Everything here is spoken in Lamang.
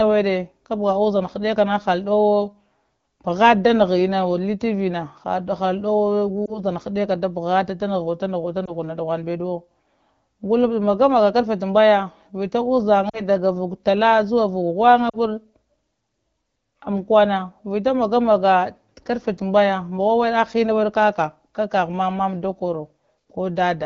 hənawəɗa kubga uzaŋ həɗaka na hal ɗowe pugha da nughe inna li tv na halo nowo go uzang nəɗaka da pughata ta nugho nudhaŋ məɗuwo golub maga-maga karfi tumbaya, vita uzangə daga vulku tala har zuwa vuku ghnga, umko wa na vita magamaga karfi tumbaya ko wana awa həwaɗa kaka, kakagha mama dakoto ko dada